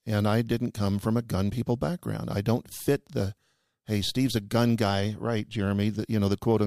And I didn't come from a gun people background. I don't fit the, hey, Steve's a gun guy, right, Jeremy, the, you know, the quote